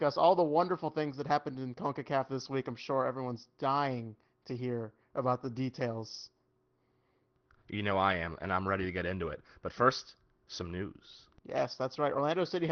all the wonderful things that happened in CONCACAF this week. I'm sure everyone's dying to hear about the details. You know I am, and I'm ready to get into it. But first, some news. Yes, that's right. Orlando City